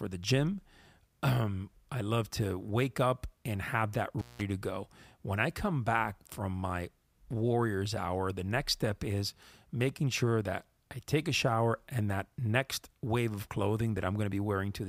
the gym. Um, I love to wake up and have that ready to go. When I come back from my warrior's hour, the next step is making sure that I take a shower and that next wave of clothing that I'm going to be wearing to